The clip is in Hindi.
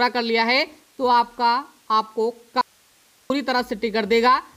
कर लिया है तो आपका आपको पूरी तरह से टिकट देगा